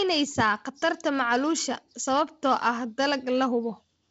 yaraynaysaa khatarta macaluusha sababtoo ah dalag la hubo.